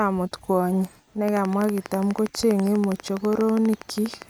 Karamut kwonyi, ne kamwa kitam kochenge mochokoronik kyik.